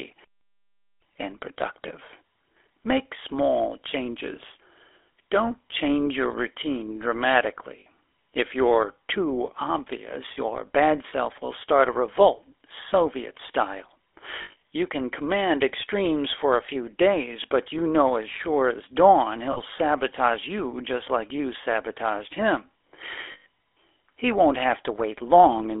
and productive. Make small changes. Don't change your routine dramatically. If you're too obvious, your bad self will start a revolt, Soviet style. You can command extremes for a few days, but you know as sure as dawn he'll sabotage you just like you sabotaged him. He won't have to wait long